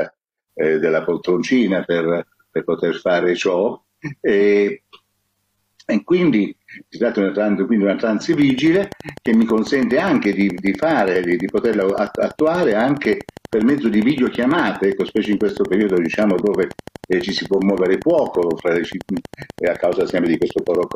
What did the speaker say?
eh, della poltroncina per, per, poter fare ciò e, e quindi si tratta di una, quindi una trance vigile che mi consente anche di, di fare, di, di poterla attuare anche per mezzo di videochiamate, ecco, specie in questo periodo diciamo, dove eh, ci si può muovere poco le, a causa sempre di questo